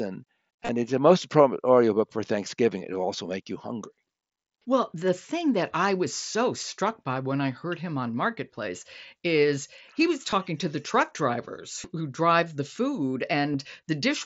And it's the most appropriate audiobook for Thanksgiving. It'll also make you hungry. Well, the thing that I was so struck by when I heard him on Marketplace is he was talking to the truck drivers who drive the food and the